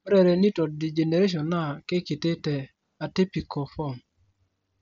ore Renital degeneration naa keikiti te atypical form.